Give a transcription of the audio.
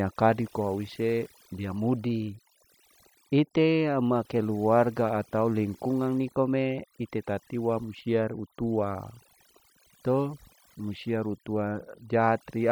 imiakadi kauwise diamudi, ite ama keluarga atau lingkungan nikome itetati wamsiar rutuwa to, musia rutuwa jat